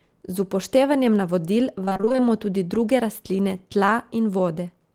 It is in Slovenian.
Z upoštevanjem navodil varujemo tudi druge rastline, tla in vode.